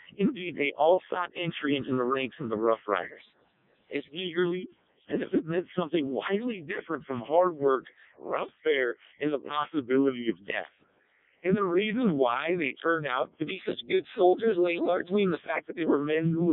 Indeed, they all sought entry into the ranks of the Rough Riders. As eagerly as if it meant something widely different from hard work, rough fare, and the possibility of death. And the reason why they turned out to be such good soldiers lay largely in the fact that they were men who